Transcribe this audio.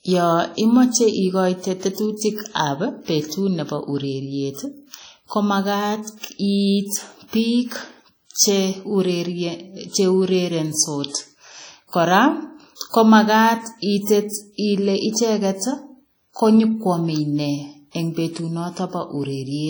Yaan imachei igaitee tetutik ab betut nebo ureriet ii , komagaat iit biik che urerenie kora ko magaat itet Ile ichegeet ko inyokoyamee nee en betuut noton bo ureriet.